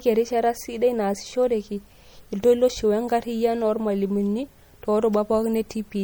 erishata sidai naasishoreki iltoiloshi wenkarriyano oormalimuni toorubat pookin e TPD.